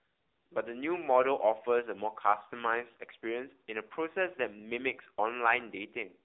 but the new model offers a more customised experience in a process that mimics online dating